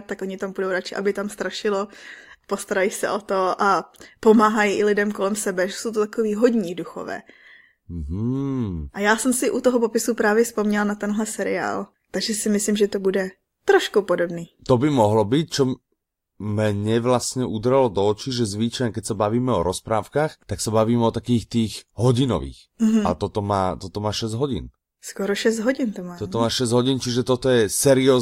tak oni tam půjdou radši, aby tam strašilo, postarají se o to a pomáhají i lidem kolem sebe, že jsou to takový hodní duchové. Mm-hmm. A já jsem si u toho popisu právě vzpomněla na tenhle seriál, takže si myslím, že to bude trošku podobný. To by mohlo být, čo mne vlastně udralo do očí, že zvyčajně, keď se bavíme o rozprávkách, tak se bavíme o takých tých hodinových. Mm-hmm. A toto má, toto má 6 hodin. Skoro 6 hodin to má. Toto no. má 6 hodin, čiže toto je seriózna